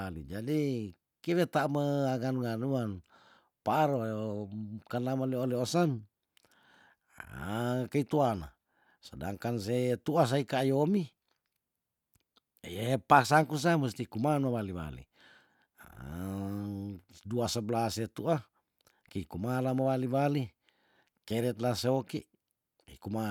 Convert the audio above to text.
wali jadi ki weta me weakan weanuan paar weom kerna melioliosen ya kei tuana sedangkan se tuah sei ka ayomi eyeye pasangku sa musti kuman mewali wali dua seblah se tuah kei kumala mewali wali keret la se oki dei kumanen